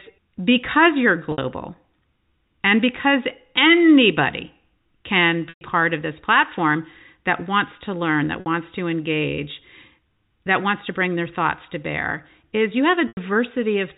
because you're global and because anybody can be part of this platform that wants to learn, that wants to engage, that wants to bring their thoughts to bear is you have a diversity of